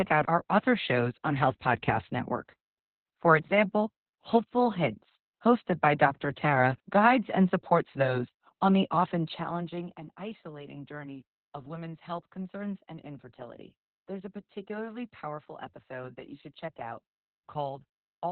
out our other shows on Health Podcast Network. For example, Hopeful Hints, hosted by Dr. Tara, guides and supports those on the often challenging and isolating journey of women's health concerns and infertility. There's a particularly powerful episode that you should check out called All